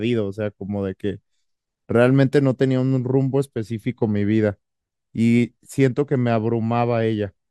perdido, o sea, como de que realmente no tenía un rumbo específico mi vida y siento que me abrumaba ella.